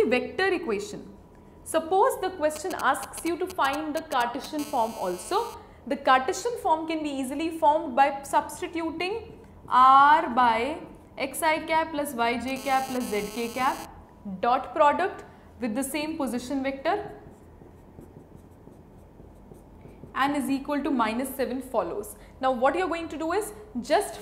vector equation Suppose the question asks you to find the Cartesian form also. The Cartesian form can be easily formed by substituting r by xi cap plus yj cap plus zk cap dot product with the same position vector and is equal to minus 7 follows. Now what you are going to do is just